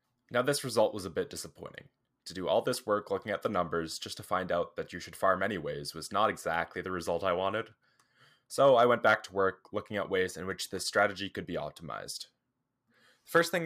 Now, this result was a bit disappointing. To do all this work looking at the numbers just to find out that you should farm anyways was not exactly the result I wanted. So I went back to work looking at ways in which this strategy could be optimized. The first thing